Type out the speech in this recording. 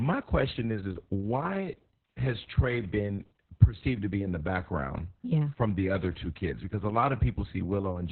My question is, is why has Trey been perceived to be in the background yeah. from the other two kids? Because a lot of people see Willow and